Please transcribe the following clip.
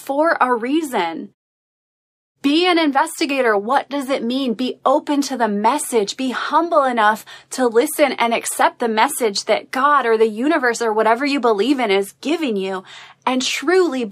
for a reason. Be an investigator. What does it mean? Be open to the message. Be humble enough to listen and accept the message that God or the universe or whatever you believe in is giving you and truly